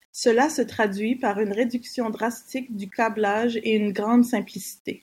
Cela se traduit par une réduction drastique du câblage et une grande simplicité.